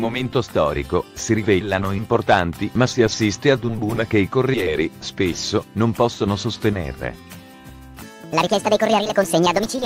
momento storico si rivelano importanti ma si assiste ad un boom che i corrieri spesso non possono sostenere. La richiesta dei corrieri le consegne a domicilio